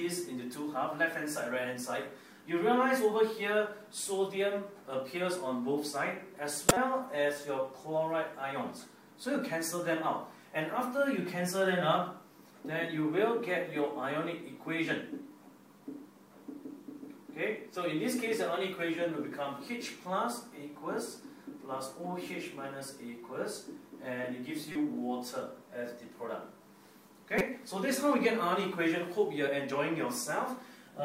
this into two halves, left hand side, right hand side. You realize over here, sodium appears on both sides as well as your chloride ions. So you cancel them out. And after you cancel them out, then you will get your ionic equation. Okay, so in this case, the ionic equation will become H plus aqueous plus OH minus aqueous and it gives you water as the product. Okay, so this how we get our equation. Hope you're enjoying yourself.